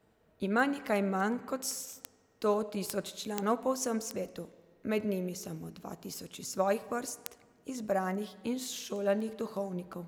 Ima nekaj manj kot sto tisoč članov po vsem svetu, med njimi samo dva tisoč iz svojih vrst izbranih in šolanih duhovnikov.